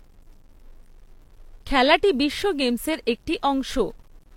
খেলাটি বিশ্ব গেমসের একটি অংশ।